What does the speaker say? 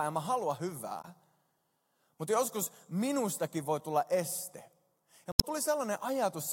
ja mä haluan hyvää. Mutta joskus minustakin voi tulla este. Ja mulle tuli sellainen ajatus